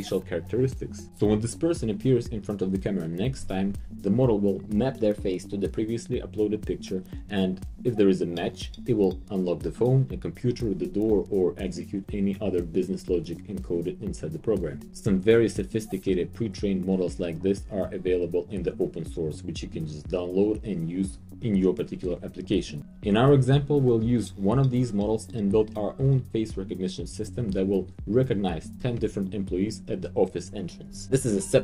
characteristics. So when this person appears in front of the camera next time, the model will map their face to the previously uploaded picture and if there is a match, it will unlock the phone, a computer, the door, or execute any other business logic encoded inside the program. Some very sophisticated pre-trained models like this are available in the open source, which you can just download and use in your particular application. In our example, we'll use one of these models and build our own face recognition system that will recognize 10 different employees at the office entrance. This is a separate